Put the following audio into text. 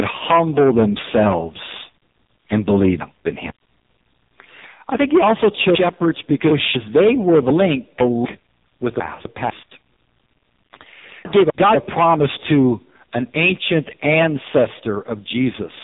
humble themselves and believe in him. I think he also chose shepherds because they were the link with the past. God gave a promise to an ancient ancestor of Jesus,